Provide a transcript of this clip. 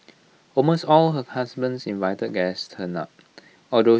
almost all her husband's invited guests turned up although